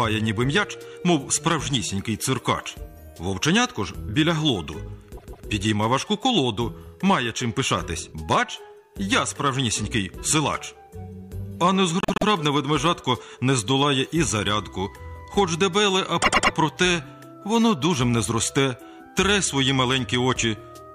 ніби м'яч, мов справжнісінький циркач. Вовченятко ж біля глоду, підійма важку колоду, має чим пишатись. Бач, я справжнісінький силач. А незграбне ведмежатко не здолає і зарядку хоч дебеле, а проте воно дуже мене зросте, тре свої маленькі очі.